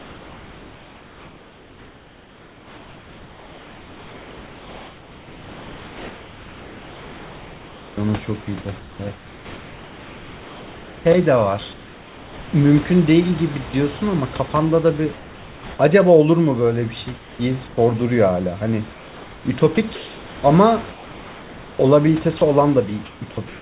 Piyano çok iyiydi. Evet. Şey de var. Mümkün değil gibi diyorsun ama kafanda da bir acaba olur mu böyle bir şey? Yi sorduruyor hala. Hani ütopik ama olabilitesi olan da bir ütopikliği